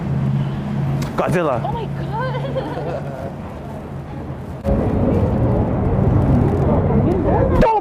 Godzilla. Oh my god. Don't